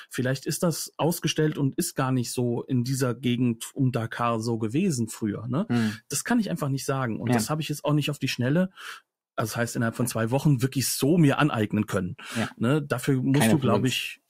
Vielleicht ist das ausgestellt und ist gar nicht so in dieser Gegend um Dakar so gewesen früher. Ne? Mhm. Das kann ich einfach nicht sagen. Und ja. das habe ich jetzt auch nicht auf die Schnelle also das heißt innerhalb von zwei Wochen wirklich so mir aneignen können. Ja. Ne, dafür musst Keine du, glaube ich,